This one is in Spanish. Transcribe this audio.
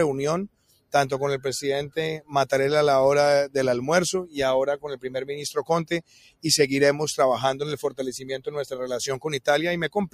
reunión tanto con el presidente Mattarella a la hora del almuerzo y ahora con el primer ministro Conte y seguiremos trabajando en el fortalecimiento de nuestra relación con Italia y me